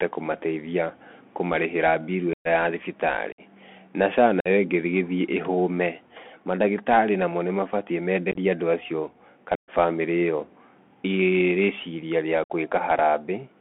kũmateithia kũmarĩhĩra birũ ya thibitarĩ. Na social health authority ĩngĩgĩthĩĩ ĩhũme mandagĩtarĩ namo nĩ mabatĩĩ menderie andũ acio kana bamĩrĩ ĩyo rĩciria rĩa gwĩka harambee